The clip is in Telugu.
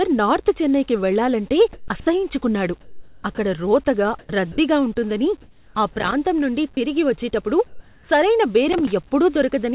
నార్త్ చెన్నైకి వెళ్ళాలంటే అసహ్యించుకున్నాడు. అక్కడ రోతగా, రద్దీగా ఉంటుందని, ఆ ప్రాంతం నుండి తిరిగి వచ్చేటప్పుడు సరైన బేరం ఎప్పుడూ దొరకదని